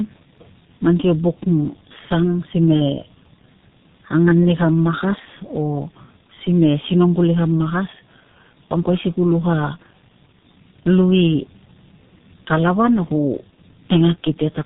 man kio buk sang sime angan ni kam makas, o sime sinong kuli kam makas. Ku angkuai si ku luk a lu i kalava na ku teng akit ia